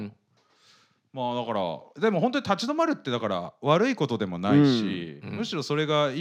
まあだからでも本当に立ち止まるってだから悪いことでもないし、うんむしろそれがい